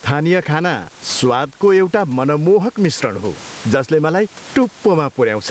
स्थानीय खाना स्वादको एउटा मनमोहक मिश्रण हो जसले मलाई टुप्पोमा पुऱ्याउँछ